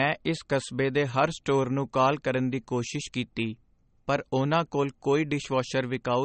ਮੈਂ ਇਸ ਕਸਬੇ ਦੇ ਹਰ ਸਟੋਰ ਨੂੰ ਕਾਲ ਕਰਨ ਦੀ ਕੋਸ਼ਿਸ਼ ਕੀਤੀ, ਪਰ ਉਹਨਾਂ ਕੋਲ ਕੋਈ ਡਿਸ਼ਵਾਸ਼ਰ ਵਿਕਾਊ